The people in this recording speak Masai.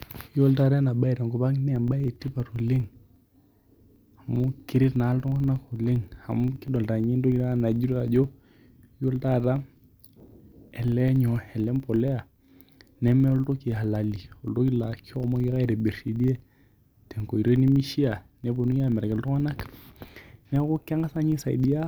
Yiolo taata ena bae tenkop ang naa ebae etipat oleng' amuu keret naa iltung'ana Oleng amu kidolita entoki najoiyo ajo yiolo taata ele nyoo? Ele polea nemelotu kii halali oltoki laa keshomomi ake aitibir tidie tenkoitie nemishaa nepuonunui amiraki iltung'anak neeku kengas naa ninye aisadia